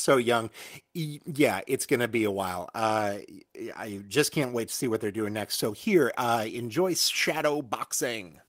so young, yeah, it's going to be a while. Uh, I just can't wait to see what they're doing next. So, here, uh, enjoy shadow boxing.